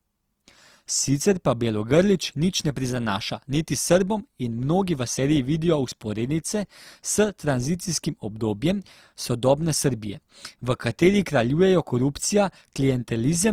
Sicer pa Bjelogrlić nič ne prizanaša niti Srbom in mnogi v seriji vidijo vzporednice s tranzicijskim obdobjem sodobne Srbije, v kateri kraljujejo korupcija, klientelizem,